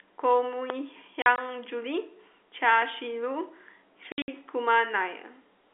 Koh Mui Hiang Julie Chia Shi Lu Hri Kumar Nair